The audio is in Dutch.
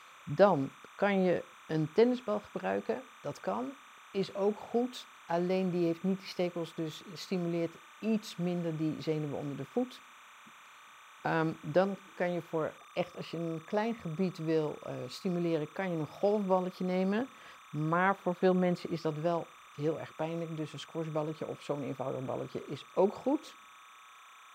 Dan kan je een tennisbal gebruiken. Dat kan. Is ook goed. Alleen die heeft niet die stekels, dus stimuleert iets minder die zenuwen onder de voet. Ehm, dan kan je voor echt, als je een klein gebied wil eh, stimuleren, kan je een golfballetje nemen. Maar voor veel mensen is dat wel heel erg pijnlijk. Dus een squashballetje of zo'n eenvoudig balletje is ook goed.